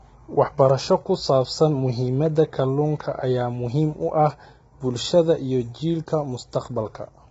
Waxbarasho ku saabsan muhiimadda kalluunka ayaa muhiim u ah bulshada iyo jiilalka mustaqbalka.